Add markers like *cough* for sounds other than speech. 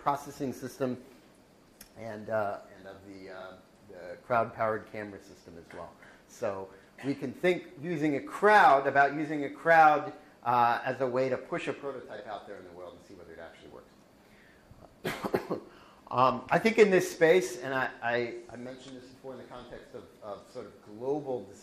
processing system, and, uh, and of the, uh, the crowd-powered camera system as well. So we can think using a crowd, about using a crowd uh, as a way to push a prototype out there in the world and see whether it actually works. *coughs* Um, I think in this space, and I, I, I, mentioned this before in the context of, of sort of global